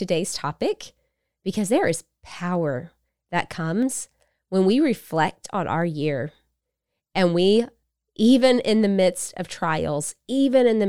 today's topic because there is power that comes when we reflect on our year and we, even in the midst of trials, even in the